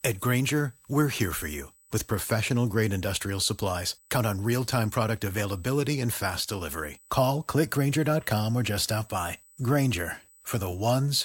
At Grainger, we're here for you with professional grade industrial supplies. Count on real time product availability and fast delivery. Call clickgrainger.com or just stop by. Grainger for the ones